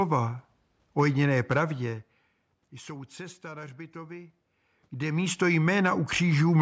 slova o jediné pravdě jsou cesta na hřbitovi, kde místo jména u křížů